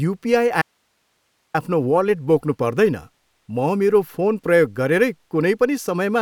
UPI आफ्नो wallet बोक्नुपर्दैन। म मेरो फोन प्रयोग गरेरै कुनै पनि समयमा